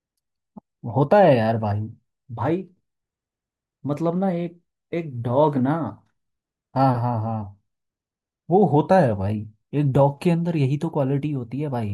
होता है यार भाई भाई मतलब ना एक एक डॉग ना हाँ हाँ हाँ वो होता है भाई एक डॉग के अंदर यही तो क्वालिटी होती है भाई